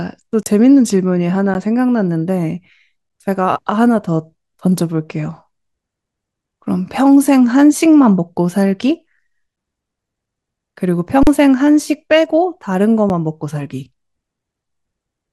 또 재밌는 질문이 하나 생각났는데, 제가 하나 더 던져볼게요. 그럼 평생 한식만 먹고 살기? 그리고 평생 한식 빼고 다른 것만 먹고 살기.